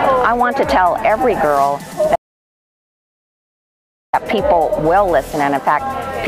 I want to tell every girl that that people will listen, and in fact,